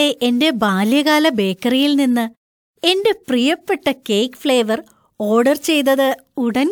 എന്‍റെ ബാല്യകാല ബേക്കറിയിൽ നിന്ന് എന്‍റെ പ്രിയപ്പെട്ട കേക്ക് ഫ്ലേവർ ഓർഡർ ചെയ്തത് ഉടന്‍